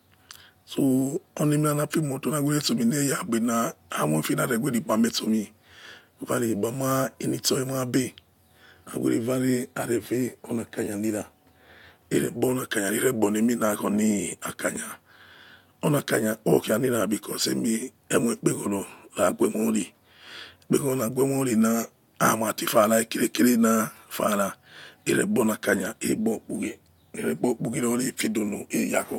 So ememinamafimato naweresome nera gbena amoife nareweri igbom ai etsomi ware igboma eto nemobe nawerevare nare veh onakanya nira eregbaonakanya eregbone mina onakanya onakanya okia nira because emoi ikpegoro raguemori amatifara ekire nafara eregbonakaya egbokpugie irorefidono eyakho